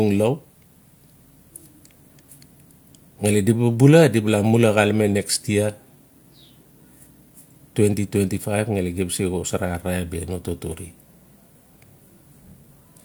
lau. ngali di bula di ba la mula xalame next year. twenty twenty five ngali gem ba se xosara ararai totore.